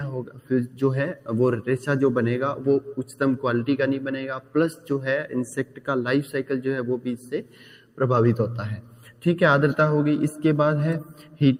होगा फिर जो है वो रेशा जो बनेगा वो उच्चतम क्वालिटी का नहीं बनेगा प्लस जो है इंसेक्ट का लाइफ साइकिल जो है वो भी इससे प्रभावित होता है ठीक है आर्द्रता होगी इसके बाद है हीटर